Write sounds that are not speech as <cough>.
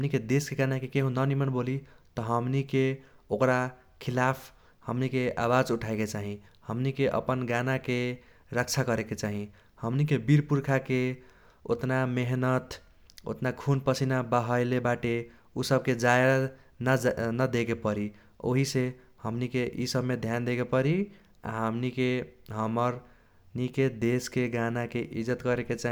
हमनिके देशके गानाके केहो ननिमन बोली त हमनिके ओक्रा खिलाफ हमनिके आवाज उठाएके चाही। हमनिके अपन गानाके रक्क्षया करेके चाही। हमनिके बीर पुर्खाके ओत्ना मिहीनेत, ओतना खुन पसीना बहैले बाटे ऊ सबके जाया <unintelligible> नदेके परी। ओहिसे हमनिके यी सबमे ध्यान दैके परी आ हमनिके हमर निके देशके गानाके इज्जत करेके